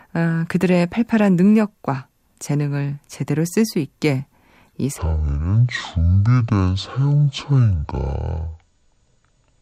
아, 그들의 팔팔한 능력과 재능을 제대로 쓸 수 있게 이 사회는 준비된 사용처인가.